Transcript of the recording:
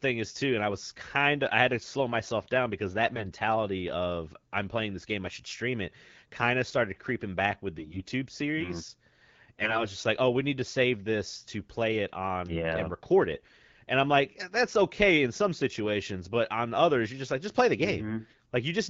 thing is too, and I was kind of I had to slow myself down because that mentality of I'm playing this game, I should stream it, kind of started creeping back with the YouTube mm-hmm. series, mm-hmm. and I was just like, oh, we need to save this to play it on yeah. and record it, and I'm like, that's okay in some situations, but on others, you're just like, just play the game. Mm-hmm. Like you just